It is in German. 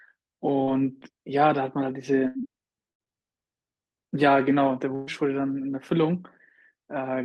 Und ja, da hat man halt diese Ja, genau. Der Wunsch wurde dann in Erfüllung äh,